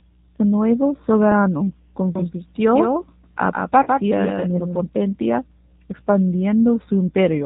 El nuevo soberano convirtió a Partia en una potencia, expandiendo su imperio.